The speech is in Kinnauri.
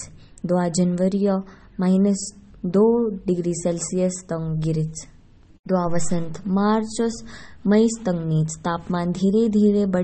दवा जनवरीऔ माइनस दो डिग्री सेलसियस तंग गिरेच। वसंत, मार्च स मई तंग निच, तापमान धीरे धीरे